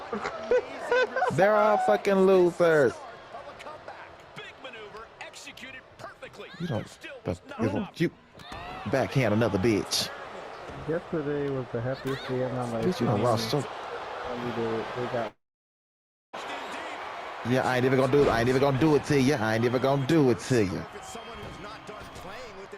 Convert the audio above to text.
They're all fucking losers. You don't. You, don't, you backhand another bitch. Yesterday was the happiest day of my life. you done lost so. They got Yeah, I ain't even gonna do it. I ain't even gonna do it to you. I ain't even gonna do it to you.